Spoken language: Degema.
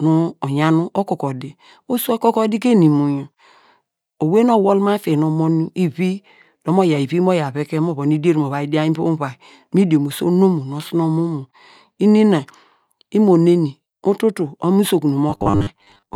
mi ogan okoko di, oso okoko di ke eni imo yor, owey nu owol mu afin nu omon ivi nu mo yaw ivi mo yaw veke nu mo yaw idier mo va yi dian ma icon vvai dor nu mi diomose onomo nu osunomo omo, ini na imaneni, ututu imo usokun mo kuna